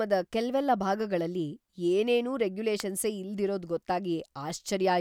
ಕೆಲ್ವೆಲ್ಲ ಭಾಗಗಳಲ್ಲಿ ಏನೇನೂ ರೆಗ್ಯುಲೇಷನ್ಸೇ ಇಲ್ದಿರೋದ್‌ ಗೊತ್ತಾಗಿ ಆಶ್ಚರ್ಯ